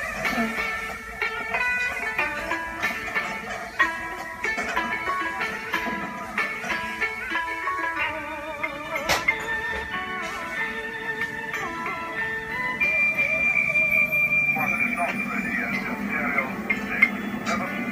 Thank you.